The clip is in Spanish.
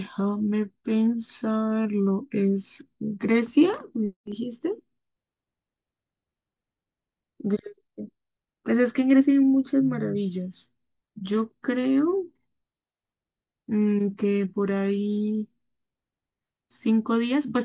Déjame pensarlo. ¿Es Grecia? ¿Me dijiste? Grecia. Pues es que en Grecia hay muchas maravillas. Yo creo Mm, que por ahí cinco días, pues